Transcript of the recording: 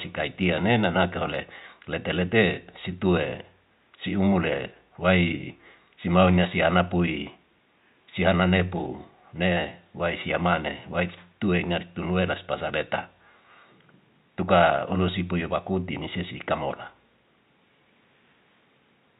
si kai tia nena nake ole lete lete si tue si umule wai si mau ni si ana pui si ana nepu wai sia mane wai tue ngas tunu ela pasa deta tuka ulu si puyu bakuti ni sisi kama ola.